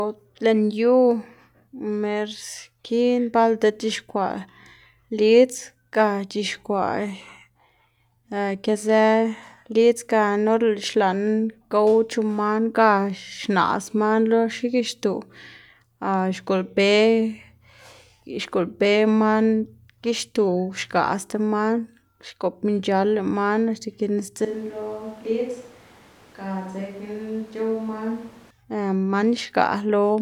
lën yu mer skin bal diꞌt c̲h̲ixkwaꞌ lidz, ga c̲h̲ixkwaꞌ këzë lidz gana or lëꞌ xlaꞌn gow chu man ga xnaꞌs man lo xigixtuꞌ a xgolbe xgolbe man gixtu xkaꞌ sti man, xgob nc̲h̲ala man axta kë un sdzinn lo lidz, ga dzekna c̲h̲ow man man xgaꞌ lo